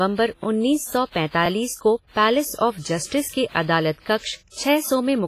नवंबर उन्नीस सौ पैंतालीस को पैलेस ऑफ़ जस्टिस के अदालत कक्ष छह सौ में